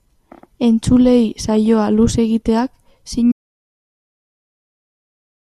Entzuleei saioa luze egiteak zinez